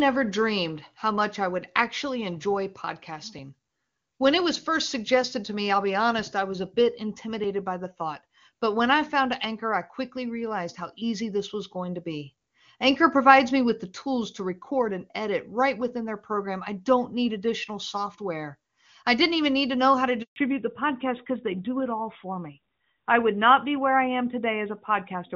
never dreamed how much I would actually enjoy podcasting. When it was first suggested to me, I'll be honest, I was a bit intimidated by the thought. But when I found Anchor, I quickly realized how easy this was going to be. Anchor provides me with the tools to record and edit right within their program. I don't need additional software. I didn't even need to know how to distribute the podcast because they do it all for me. I would not be where I am today as a podcaster